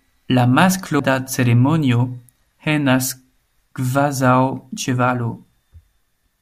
La masklo pariĝada ceremonio henas kvazaŭ ĉevalo.